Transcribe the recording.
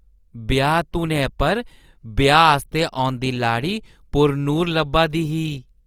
ब्याह्-धुनै पर ब्याह् आस्तै औंदी लाड़ी पुरनूर लब्भा दी ही।